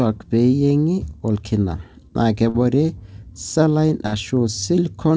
peyiengi olkina, na kebore saline ashu silicone